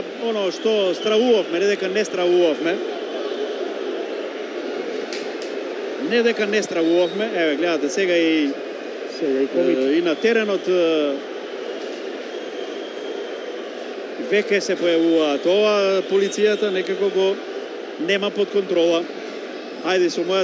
оно што стравувавме, не дека не стравувавме, не дека не стравувавме, еве, гледате сега и сега и, и на теренот веќе се појавуваат ова полицијата, некако го нема под контрола. Ајде со